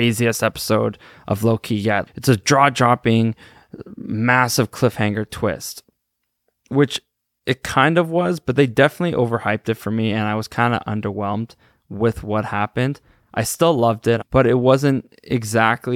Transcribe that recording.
craziest episode of Loki yet. It's a jaw dropping, massive cliffhanger twist, which it kind of was, but they definitely overhyped it for me, and I was kind of underwhelmed with what happened. I still loved it, but it wasn't exactly